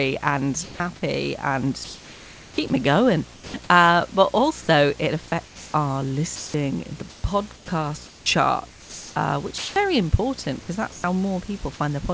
and happy and keep me going. Uh, but also, it affects our listing in the podcast charts, uh, which are very important because that's how more people find the